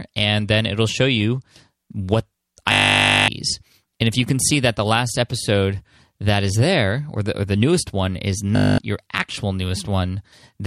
and then it'll show you what sees. And if you can see that the last episode that is there, or the, or the newest one, is not your actual newest one,